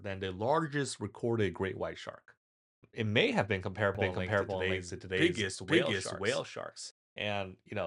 than the largest recorded great white shark. It may have been comparable in length to today's biggest whale sharks. And, you know,